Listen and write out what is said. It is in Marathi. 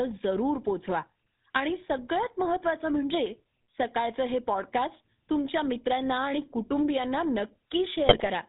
जरूर पोचवा आणि सगळ्यात महत्त्वाचं म्हणजे सकाळचं हे पॉडकास्ट तुमच्या मित्रांना आणि कुटुंबियांना नक्की शेअर करा